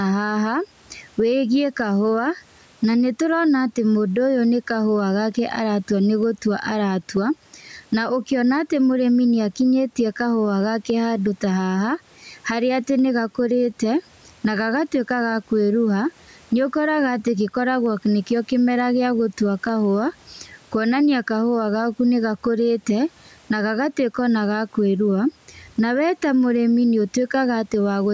haha, wĩgiĩ kahũa, na nĩ tũrona atĩ mũndũ ũyũ nĩ kahũa gake aratua nĩ gũtua aratua. Na ũkĩona atĩ mũrĩmi nĩ akinyĩtie kahũa gake handũ ta haha, harĩa atĩ nĩ gakũrĩte, na gagatuĩka ga kwĩruha, nĩ ũkoraga atĩ gĩkoragwo nĩ kĩo kĩmera gĩa gũtua kahũa, kuonania kahũa gaku nĩ gakũrĩte, na gagatuĩka ona ga kwĩruha. Na wee ta mũrĩmi nĩ ũtuĩkaga atĩ wa